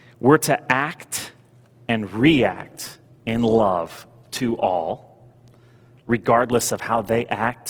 We're to act and react in love to all, regardless of how they act